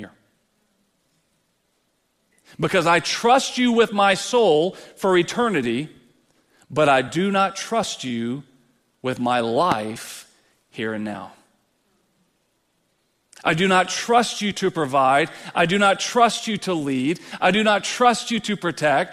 here because I trust you with my soul for eternity, but I do not trust you with my life here and now. I do not trust you to provide. I do not trust you to lead. I do not trust you to protect.